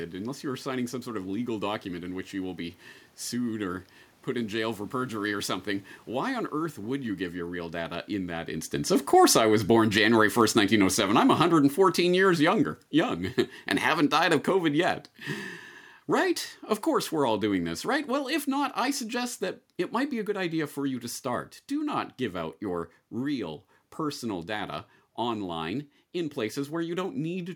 unless you are signing some sort of legal document in which you will be sued or put in jail for perjury or something, why on earth would you give your real data in that instance? Of course, I was born January 1st, 1907. I'm 114 years younger, young, and haven't died of COVID yet. Right? Of course, we're all doing this, right? Well, if not, I suggest that it might be a good idea for you to start. Do not give out your real personal data online in places where you don't need